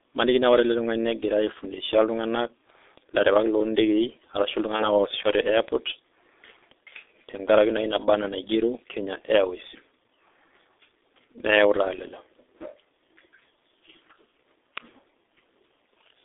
maniki na ore ele tung'ani negirai ai fundisha iltung'anak, ilarewak lontekei arashu iltung'anak oosisho te airport, tenkaraki naa ina burner naigero Kenya Airways. Neeku taa lelo.